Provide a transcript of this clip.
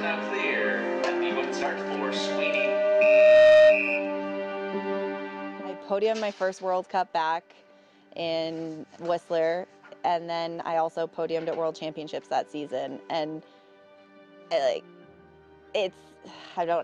now clear start for I podiumed my first World Cup back in Whistler, and then I also podiumed at World Championships that season. And it, uh, like, it's I don't